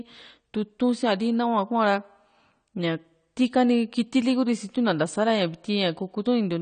tutun síari nahua kuara ña ti´ka ni kitili Kuri ni sitiuna ntasa ra ña viti ña kuu kutu´ni ntiu